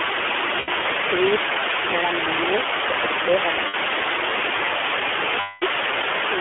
بسكويت داير عمل مينين بفرد بها العجين